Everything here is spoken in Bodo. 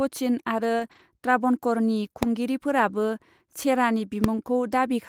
क'चिन आरो त्राबणकरनि खुंगिरिफोराबो चेरानि बिमुंखौ दाबि